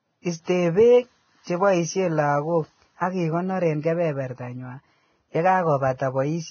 Iste beek cheboishe lagok ak ikonor eng' kebeberta nywa yekebata boishet